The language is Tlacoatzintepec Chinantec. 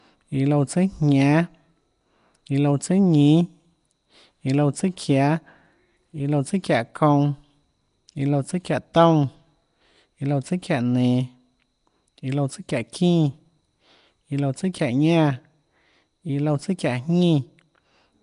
iã loúã tsùàjñánâ, iã loúã tsùà ñínâ iã loúã tsùà çiáâ, iã loúã tsùà çiáhå kounã, iã loúã tsùàçiáhå toúnâ, iã loúã tsùàçiáhå nen, iã loúã tsùà çiáhå çínã. iã loúã tsùà çiáhå ñánã. iã loúã tsùà çiáhå jñínã.